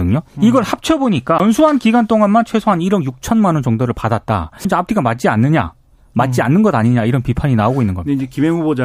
음. 이걸 음. 합쳐보니까 연수한 기간 동안만 최소한 1억 6천만 원 정도를 받았다. 이제 앞뒤가 맞지 않느냐. 맞지 음. 않는 것 아니냐 이런 비판이 나오고 있는 겁니다. 근데 이제 김행 후보자가